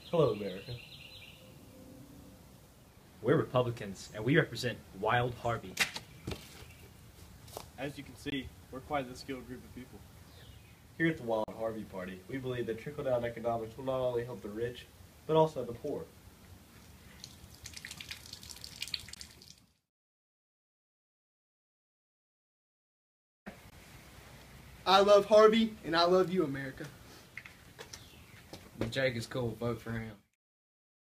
Hello, America. We're Republicans, and we represent Wild Harvey. As you can see, we're quite a skilled group of people. Here at the Wild Harvey Party, we believe that trickle-down economics will not only help the rich, but also the poor. I love Harvey, and I love you, America. Jake is cool. Vote for him.